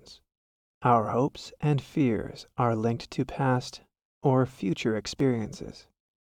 Our hopes and fears are linked to past or future experiences.